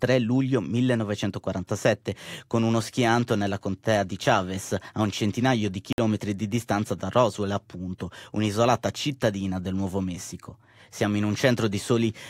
3 luglio 1947 con uno schianto nella contea di Chavez, a un centinaio di chilometri di distanza da Roswell, appunto, un'isolata cittadina del Nuovo Messico. Siamo in un centro di soli